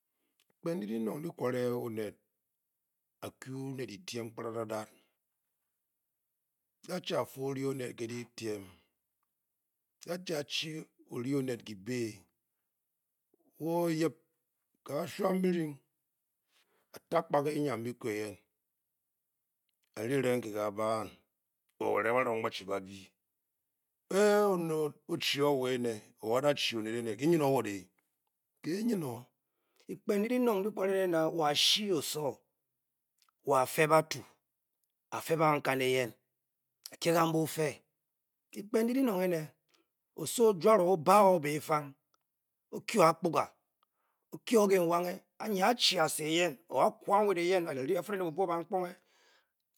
dinong dyikwãre onet aku ne dyitiẽm kprádádát da'-chi fe' ori-onet ké dyitiem, da'-chi-a'chi ori onet kyibi wo yip ká á shwam byiryiing alta'kba ke enyam bikõõ eyén ari kyirang n-ke ká ban or ari eringe ba'-rong ba-chi bá-byi onet o'chi-o wõ éné or wo a'-chi onet ene kyi nyn wo. Dé, ké nyn-o wo' de, kyi nyn-õ dyikpén ndyi-dyi nong dyi'kware nen áa-wõ-a-shee õsowõ wo afe batu afa' ba'kin-kan eyen a'kye ka'nbe- ofé dyikpen ndyi dinong èné osowo ojuará-o obáá-o büfañg o'kye akpuga ókyi-o kii'-wange anyi a-chi á-cá eyen o a'kwa nwet eyen a'ferẽ ne bu'bwõ bankpunge,